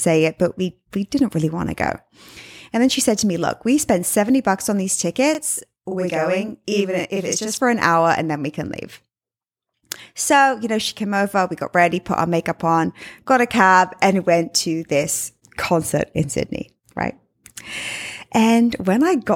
say it, but we, we didn't really want to go. And then she said to me, look, we spent 70 bucks on these tickets we're going, even if it's just for an hour and then we can leave. So, you know, she came over, we got ready, put our makeup on, got a cab, and went to this concert in Sydney, right? And when I got